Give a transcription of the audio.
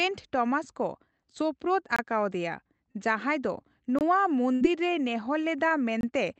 saint Thomas ᱠᱚ ᱥᱳᱯᱨᱳᱫ ᱟᱠᱟᱣᱟᱫᱮᱭᱟ, ᱡᱟᱦᱟᱸᱭ ᱫᱚ ᱱᱚᱣᱟ ᱢᱚᱱᱫᱤᱨ ᱨᱮᱭ ᱱᱮᱦᱚᱨ ᱞᱮᱫᱟ ᱢᱮᱱᱛᱮ